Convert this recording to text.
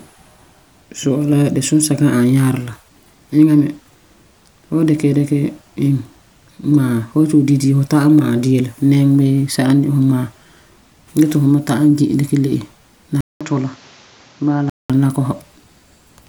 su'a la desunsɛka n ani nyarii la. Eŋa me fu wan dikɛ dikɛ iŋe ŋmaɛ. Fu san yeti fu di dia fu ta'am ŋma'ɛ dia la nɛŋɔ bii sɛla n de fu ŋmaɛ. Ge ti fu me ta'am gi'ɛ dikɛ le'ese la san tula. Bala la kan lakɛ fu.